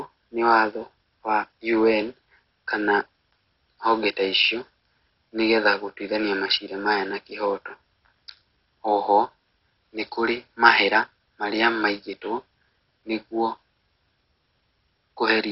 nĩ watho wa UN kana honge ta icio, nĩgetha gũtuithania maciira maya na kĩhoto. Oho, nĩ kũrĩ mahera marĩa maigĩtũo nĩguo kũherithia